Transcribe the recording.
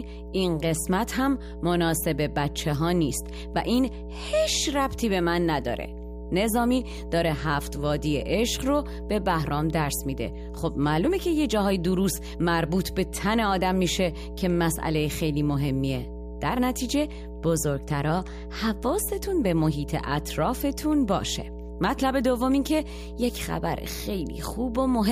این قسمت هم مناسب بچه ها نیست و این هیچ ربطی به من نداره نظامی داره هفت وادی عشق رو به بهرام درس میده خب معلومه که یه جاهای دروس مربوط به تن آدم میشه که مسئله خیلی مهمیه در نتیجه بزرگترا حواستون به محیط اطرافتون باشه مطلب دوم این که یک خبر خیلی خوب و مهم